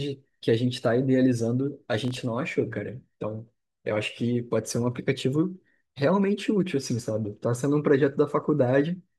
gente, que a gente está idealizando, a gente não achou, cara. Então, eu acho que pode ser um aplicativo realmente útil, assim, sabe? Tá sendo um projeto da faculdade,